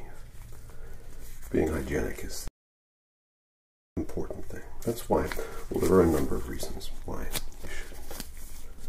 being hygienic is important thing. That's why, well, there are a number of reasons why you shouldn't